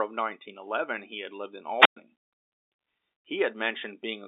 of 1911 he had lived in Albany. He had mentioned being